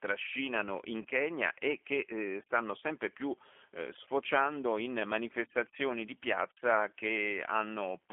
trascinano in Kenya e che eh, stanno sempre più eh, sfociando in manifestazioni di piazza che hanno